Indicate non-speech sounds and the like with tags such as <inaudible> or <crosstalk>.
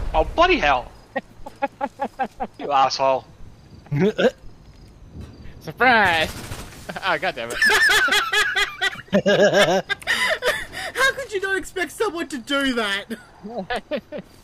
bloody hell! <laughs> you asshole. <laughs> Surprise! Oh, God damn it! How could you not expect someone to do that?